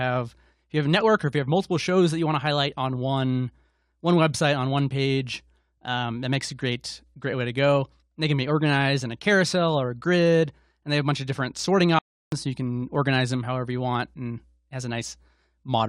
have if you have a network or if you have multiple shows that you want to highlight on one one website on one page. Um, that makes a great great way to go. And they can be organized in a carousel or a grid, and they have a bunch of different sorting options. So you can organize them however you want, and has a nice